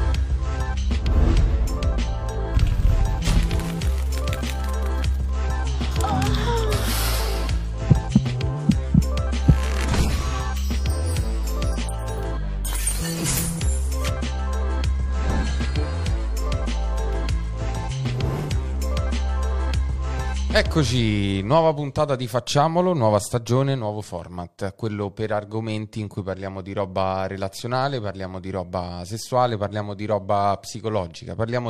Eccoci, nuova puntata di Facciamolo, nuova stagione, nuovo format, quello per argomenti in cui parliamo di roba relazionale, parliamo di roba sessuale, parliamo di roba psicologica, parliamo